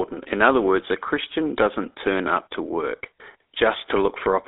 in other words a christian doesn't turn up to work just to look for